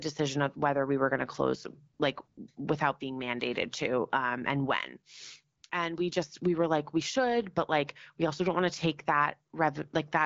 decision of whether we were going to close like without being mandated to um, and when and we just we were like we should but like we also don't want to take that rev like that